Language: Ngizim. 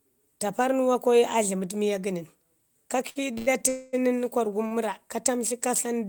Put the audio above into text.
taparr nuwa aa dləməɗ miya gənən. ka kiiɗa tu nən karrgun murra, ka tamtlu ka san